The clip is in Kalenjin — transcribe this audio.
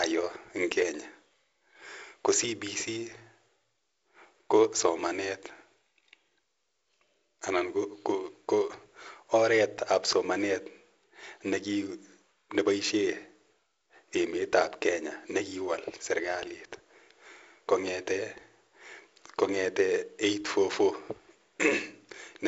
yo en Kenya. Ko CBC ko somanet anan ko oret ap somanet nepaishe emet ap Kenya, ne kiwal serikalit kong'ete 8.4.4 ne